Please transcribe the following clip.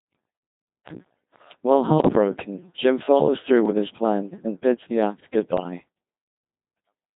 While heartbroken, Jim follows through with his plan and bids the act goodbye.